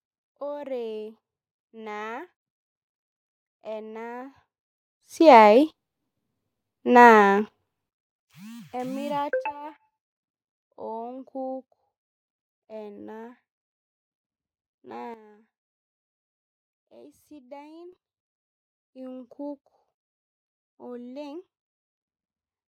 Ore na enasiai na emirata onkuk ena na eisidai inkuk oleng